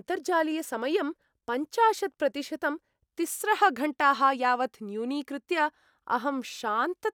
अन्तर्जालीयसमयं पञ्चाशत् प्रतिशतं तिस्रः घण्टाः यावत् न्यूनीकृत्य अहं शान्ततरः,